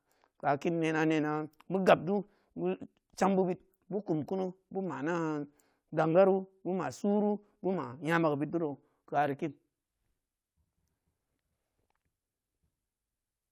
kakin nena-nena mou gab du chambeubeud beu kum kuu beu ma nah ganggaru beu ina suuru beu ma nyamageu bud duro keu ari kin.